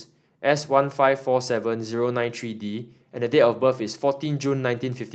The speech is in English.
S one five four seven zero nine three D and date of birth is fourteen June nineteen fifty